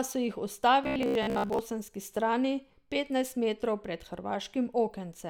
so jih ustavili že na bosanski strani, petnajst metrov pred hrvaškim okencem.